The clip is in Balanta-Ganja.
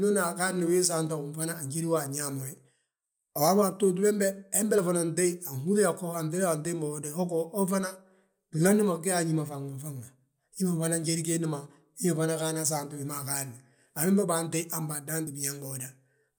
winooni agaadni wi saanta unfana anjédwi anñaama wi. Waabo a btooti bembe, hembele fana ntéy, anhúri yaa anŧida antimbi ho, ho fana, gloni ma gí añi ma fan ma faŋ ma. Hima fana njédi gilli ma, hima fana gaana saant gi ma agaadni. A wembe baatéy han baadan gí biñaŋ biwoda,